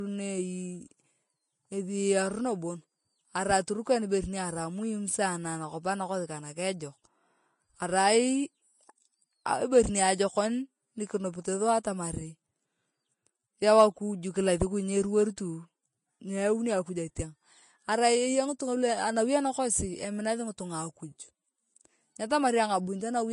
neeii ngethi iruno bon arai turkan ibere niarai muhimu sana anakop anakosi kana ajok arai ibere niajokon nikunupit thua atamar yau akuj nikunupit thua atamar yau akuj atiang arai eya ngitunga anawi anakosi eminathi ngitunga akuj nyatamari ayong abunit anawi